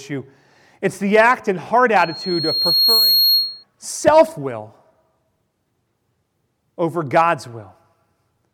issue, it's the act and heart attitude of preferring self will over God's will.